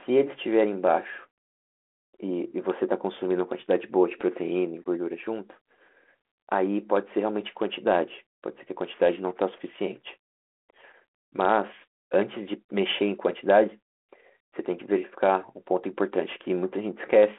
se eles estiverem baixo e, e você está consumindo uma quantidade boa de proteína e gordura junto, aí pode ser realmente quantidade. Pode ser que a quantidade não está suficiente. Mas, antes de mexer em quantidade, você tem que verificar um ponto importante que muita gente esquece,